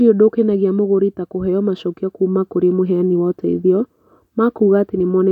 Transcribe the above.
ũndũ wa ũkenagia mũgũri ta kũheo macokio kuuma kũrĩ mũheani wa ũteithio, ma kuuga atĩ nĩ monete